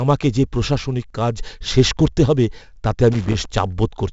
আমাকে যে প্রশাসনিক কাজ শেষ করতে হবে তাতে আমি বেশ চাপ বোধ